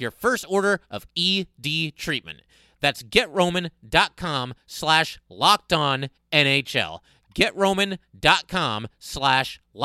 your first order of ED treatment. That's GetRoman.com slash locked on NHL. GetRoman.com slash